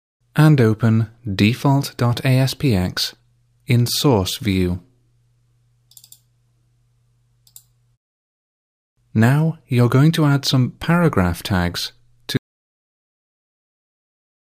And open default.aspx in source view. Now you're going to add some paragraph tags to